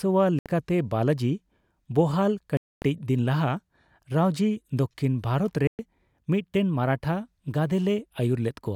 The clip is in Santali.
ᱯᱮᱥᱳᱭᱟ ᱞᱮᱠᱟᱛᱮ ᱵᱟᱞᱟᱡᱤ ᱵᱚᱦᱟᱞ ᱠᱟᱴᱤᱪ ᱫᱤᱱ ᱞᱟᱦᱟ, ᱨᱟᱳᱡᱤ ᱫᱚᱠᱷᱤᱱ ᱵᱷᱟᱨᱚᱛᱨᱮ ᱢᱤᱫᱴᱮᱱ ᱢᱟᱨᱟᱴᱷᱟ ᱜᱟᱫᱮᱞᱮ ᱟᱭᱩᱨ ᱞᱮᱫ